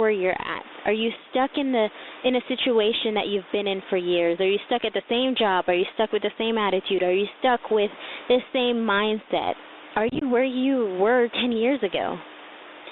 where you're at? Are you stuck in the in a situation that you've been in for years? Are you stuck at the same job? Are you stuck with the same attitude? Are you stuck with the same mindset? Are you where you were 10 years ago?